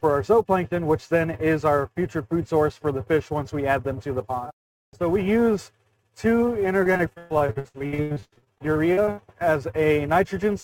for our zooplankton, which then is our future food source for the fish once we add them to the pond. So we use two inorganic fertilizers. We use urea as a nitrogen